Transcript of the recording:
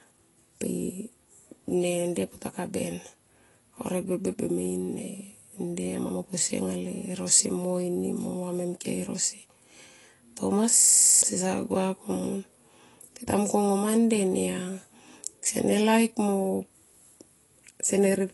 pe ne nde pulakaben horek birbir be me in ne mper mo posie anga le rosi mo ini va, va mem mke erosi tomo sesa gua komun. Ti ta mungkone ngoma nde neya. Seene laik mo sene